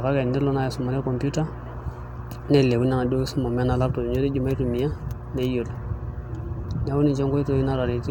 kake tenelo nai aisumare kompuita neleleku nai enkisuma amu teneji ninye nai laptop itumiyai neyielo neeku ninche nkoitoi nai naataretie